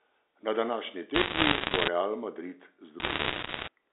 Na današnji tekmi bo Real Madrid združen.